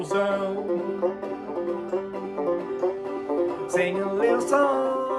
sound. Sing a little song